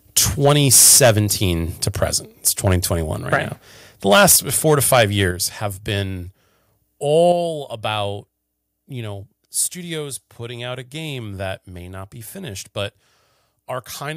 2017 to present. It's 2021 right, right, now. The last four to five years have been all about you know studios putting out a game that may not be finished, but are kind